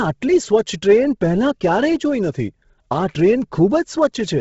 આટલી સ્વચ્છ ટ્રેન પહેલાં ક્યારેય જોઈ નથી! આ ટ્રેન ખૂબ જ સ્વચ્છ છે!